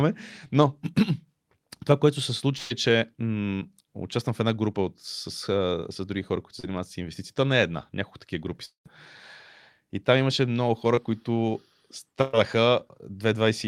Но това, което се случи е, че м- участвам в една група от, с, с, с други хора, които се занимават с инвестиции. То не е една, няколко такива групи И там имаше много хора, които страдаха 2022